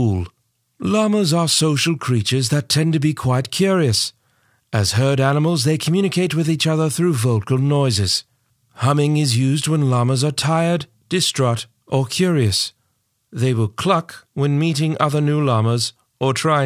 wool. Llamas are social creatures that tend to be quite curious. As herd animals, they communicate with each other through vocal noises. Humming is used when llamas are tired, distraught, or curious. They will cluck when meeting other new llamas or trying